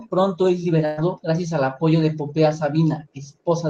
pronto es liberado gracias al apoyo de Popea Sabina, esposa